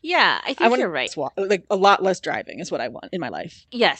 Yeah, I think I you're right. less walk, like a lot less driving is what I want in my life. Yes,